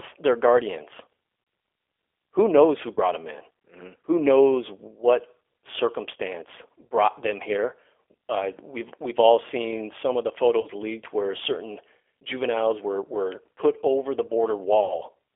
their guardians. Who knows who brought them in? Mm-hmm. Who knows what circumstance brought them here? Uh, we've we've all seen some of the photos leaked where certain juveniles were were put over the border wall